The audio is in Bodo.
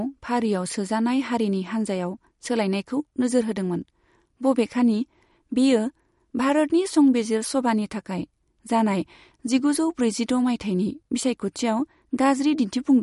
फारियाव सोजानाय हारिनि हानजायाव सोलायनायखौ नोजोर होदोंमोन, बबेखानि बेयो भारतनि संबिजिर सभानि थाखाय जानाय जिगुजौ ब्रैजिद' माइथायनि बिसायख'थियाव गाज्रि दिन्थिफुंदोंमोन।